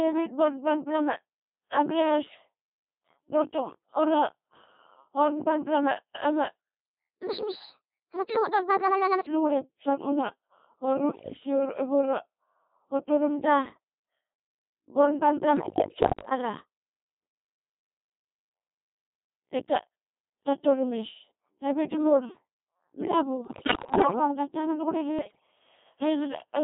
sevit boranban brama rice dora uran ban brama smas amatlungat dorain ban brama luan ama tlungat ip savat ngan noravis i vuturamda boranban bramagi ip savara ip ta turamis. Dap itdamur malava araung de qaitaqar nani